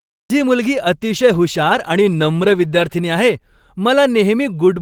तुझी मुलगी अतिशय हुशार आणि नम्र विद्यार्थिनी आहे. मला नेहमी गुड